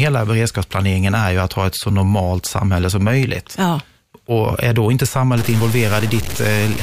hela beredskapsplaneringen är ju att ha ett så normalt samhälle som möjligt. Ja och är då inte samhället involverad i ditt eh,